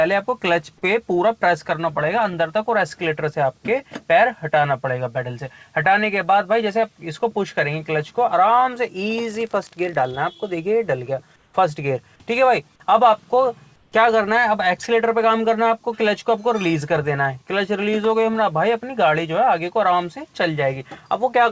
पहले आपको क्लच पे पूरा प्रेस करना पड़ेगा अंदर तक और एस्केलेटर से आपके पैर हटाना पड़ेगा पेडल से हटाने के बाद भाई जैसे आप इसको पुश करेंगे क्लच को आराम से ईजी फर्स्ट गियर डालना है आपको देखिए डल गया फर्स्ट गियर ठीक है भाई अब आपको क्या करना है अब एक्सीटर पे काम करना है आपको क्लच को आपको रिलीज कर देना है क्लच रिलीज हो गई हमारा भाई अपनी गाड़ी जो है आगे को आराम से चल जाएगी अब वो क्या